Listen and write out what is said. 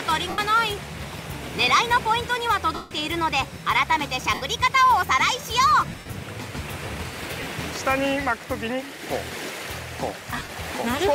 当たりがない狙いのポイントには届ているので改めてしゃくり方をおさらいしよう下に巻くときにこうこうこ